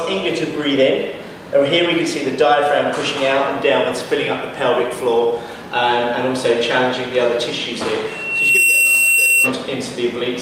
Inga to breathe in. And here we can see the diaphragm pushing out and downwards, filling up the pelvic floor um, and also challenging the other tissues here. So you're going to get a nice stretch into the obliques